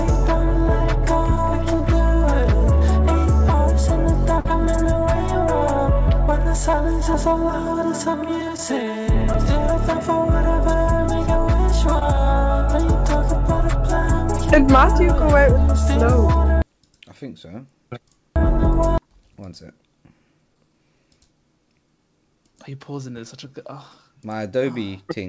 lot. Silence is all loud as some music. Do a for whatever, make a wish one. When you talk about a plan, did Matthew go out with Snow? I think so pronounce it. Are you pausing it? Such a good. Oh. My Adobe oh.